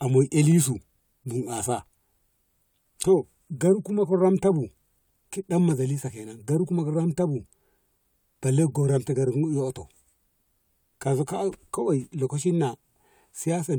a moi olin su bunƙasa to gari ku ramto bu dan majalisakenan garin ku ma yom to bu balle goran ta yoto kai so ka kawai lokacin na siyasa ne